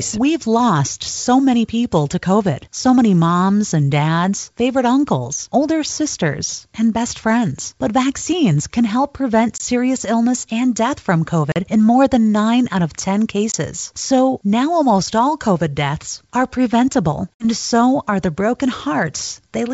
We've lost so many people to COVID. So many moms and dads, favorite uncles, older sisters, and best friends. But vaccines can help prevent serious illness and death from COVID in more than 9 out of 10 cases. So now almost all COVID deaths are preventable, and so are the broken hearts they